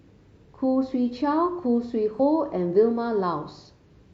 Khoo Swee Chiow Khoo Sui Hoe and Vilma Laus